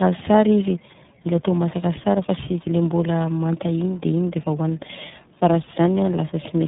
tsara izy. Mila atô masaka tsara fa tsy izy le mbôla manta igny dia igny defa ohanina. Fa raha tsy zany an lasa tsy